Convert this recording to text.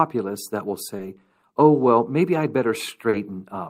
populace that will say, oh, well, maybe I'd better straighten up